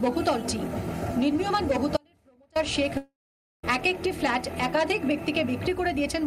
বহুতলটি নির্মীয়মান বহুতলের শেখ এক একটি ফ্ল্যাট একাধিক ব্যক্তিকে বিক্রি করে দিয়েছেন